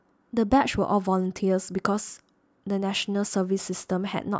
the batch were all volunteers because the National Service system had not